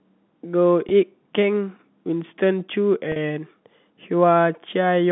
Goh Eck Kheng Winston Choo and Hua Chai